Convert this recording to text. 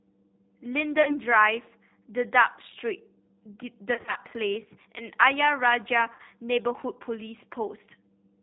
Linden Drive Dedap Street Dedap Place and Ayer Rajah Neighbourhood Police Post